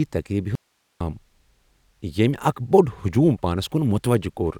تقریبہ اہتمام ییٚمہِ اکھ بوٚڑ ہجوم پانس کن متوجہ کوٚر۔